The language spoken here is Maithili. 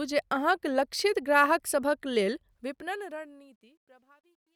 जे अहाँक लक्षित ग्राहकसभक लेल विपणन रणनीति प्रभावी